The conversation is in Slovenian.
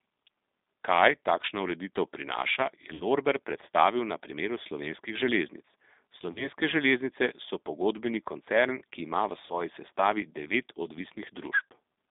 Kaj takšna ureditev prinaša, je Lorber predstavil na primeru Slovenskih železnic: 'Slovenske železnice so pogodbeni koncern, ki ima v svoji sestavi devet odvisnih družb.